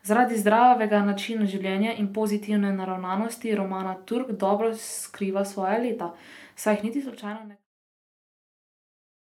Zaradi zdravega načina življenja in pozitivne naravnanosti Romana Turk dobro skriva svoja leta, saj jih niti slučajno ne kaže triinpetdeset.